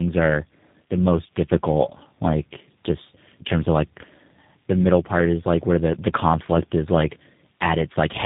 are the most difficult, like just in terms of like the middle part is like where the, the conflict is like at its like